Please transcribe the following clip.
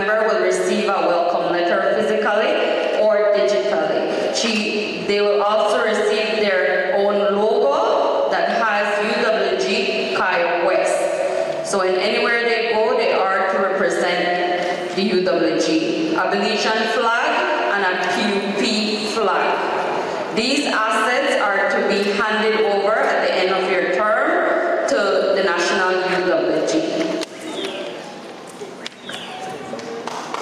member will receive a welcome letter physically or digitally. She, they will also receive their own logo that has UWG Cayo West. So in anywhere they go, they are to represent the UWG. A Belizean flag and a PUP flag. These assets are to be handed over at the end of your term to the National UWG.